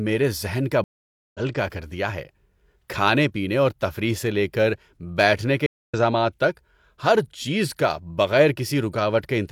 میرے ذہن کا ہلکا کر دیا ہے – کھانے پینے اور تفریح سے لے کر بیٹھنے کے انتظامات تک؛ ہر چیز کا بغیر کسی رکاوٹ کے